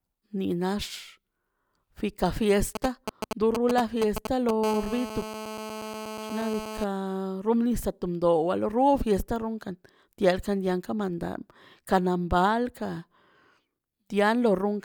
Ni nax fica fiesta du rula fiesta lo xbi to xnaꞌ diikaꞌ rum nisaꞌ tum do walo ru fiesta runkan tiel kan mandad kanam bal ka tian lo runkan.